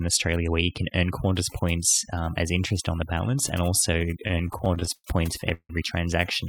in Australia where you can earn Qantas points um, as interest on the balance and also earn Qantas points for every transaction.